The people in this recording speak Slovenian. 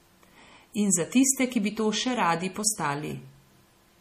In za tiste, ki bi to še radi postali.